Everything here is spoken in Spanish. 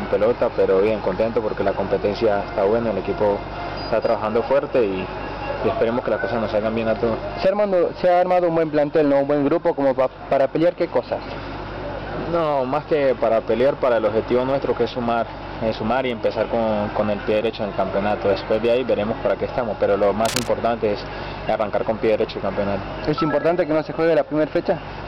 pelota, pero bien contento porque la competencia está buena, el equipo está trabajando fuerte y, esperemos que las cosas nos salgan bien a todos. Se, se ha armado un buen plantel, ¿no? un buen grupo como para pelear qué cosas. No, más que para pelear para el objetivo nuestro que es sumar sumar y empezar con, el pie derecho en el campeonato. Después de ahí veremos para qué estamos, pero lo más importante es arrancar con pie derecho el campeonato. ¿Es importante que no se juegue la primera fecha?